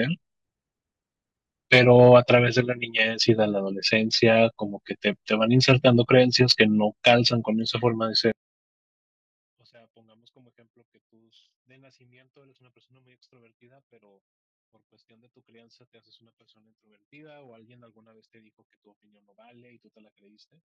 pero a través de la niñez y de la adolescencia, como que te, te van insertando creencias que no calzan con esa forma de ser. O sea, pongamos como ejemplo que tú s- de nacimiento eres una persona muy extrovertida, pero por cuestión de tu crianza te haces una persona introvertida o alguien alguna vez te dijo que tu opinión no vale y tú te la creíste.